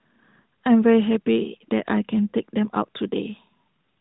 I'm very happy that I can take them out today